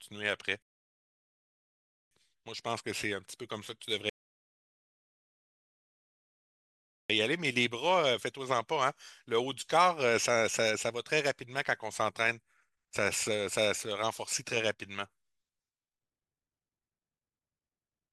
continuer après. Moi, je pense que c'est un petit peu comme ça que tu devrais y aller. Mais les bras, euh, fais-toi-en pas, hein. Le haut du corps, euh, ça, ça, ça va très rapidement quand on s'entraîne. Ça, se- ça se renforcit très rapidement.